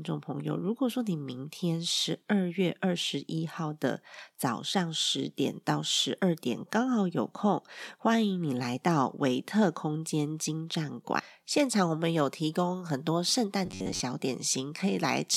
众朋友。如果说你明天十二月二十一号的早上十点到十二点刚好有空，欢迎你来到维特空间金站馆现场。我们有提供很多圣诞节的小点心，可以来吃